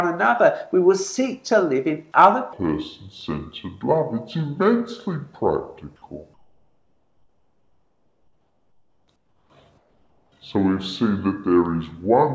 another. We will seek to live in other person centered love. It's immensely practical. So we've seen that there is one